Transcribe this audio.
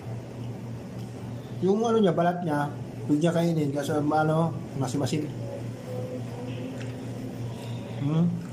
Yung ano niya, balat niya, pwede niya kainin kasi ano, masim Hmm,